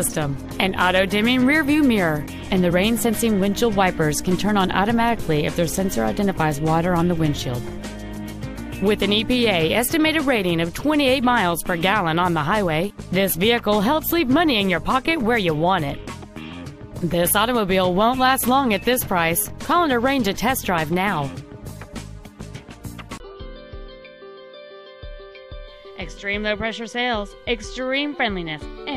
system, an auto dimming rearview mirror, and the rain sensing windshield wipers can turn on automatically if their sensor identifies water on the windshield. With an EPA estimated rating of 28 miles per gallon on the highway, this vehicle helps leave money in your pocket where you want it. This automobile won't last long at this price. Call and arrange a test drive now. extreme low pressure sales, extreme friendliness, and